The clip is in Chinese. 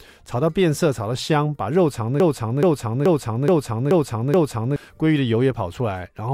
炒到变色，炒到香，把肉肠那鲑鱼的油也跑出来，然后